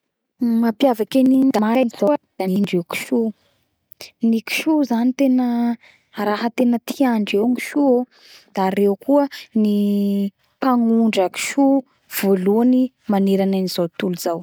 Ny mapiavaky an ny Danemark haiko koa da ny fitiavandreo kiso ny kiso zany tena raha tena tiandreo ny kiso o da reo koa ny mpagnondra kisoa voalohany manerana an izao tontolo izao